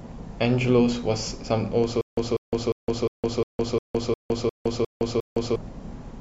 Angelo's was some also